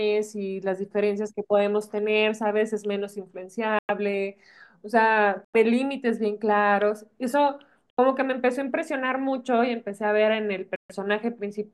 y las diferencias que podemos tener, ¿sabes? Es menos influenciable o sea, pone límites bien claros. Eso como que me empezó a impresionar mucho y empecé a ver en el personaje principal